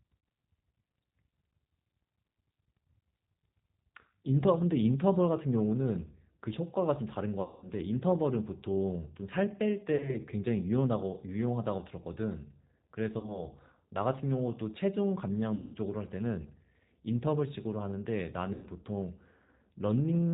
인터, 근데 인터벌 같은 경우는 그 효과가 좀 다른 것 한데, 인터벌은 보통 좀 살 뺄 때 굉장히 유용하고, 유용하다고 들었거든. 그래서 나 같은 경우도 체중 감량 목적으로 할 때는 인터벌식으로 하는데, 나는 보통 러닝을